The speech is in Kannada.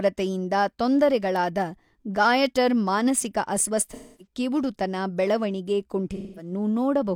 ಕೊರತೆಯಿಂದ ತೊಂದರೆಗಳಾದ ಗಾಯಟರ್ ಮಾನಸಿಕ ಅಸ್ವಸ್ಥತೆ ಕಿವುಡುತನ ಬೆಳವಣಿಗೆ ಕುಂಠಿತವನ್ನು ನೋಡಬಹುದು.